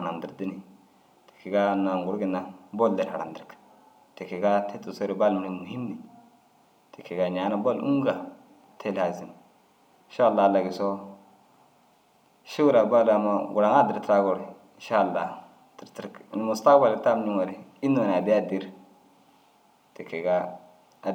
harandirdi ni. Te kegaa unnu aŋ guru ginna bolde ru harandirig. Te kegaa te tigisoore bol mire muhim ni te kegaa ñaana bol ûŋugaa te laazim. Šillaha Allai gisoo šuuraa bol amma gura ŋa dirtiraa gor šallaha tirtirig. Ini mustagbal taar niŋore înni yoo na addii addii ru. Ti kegaa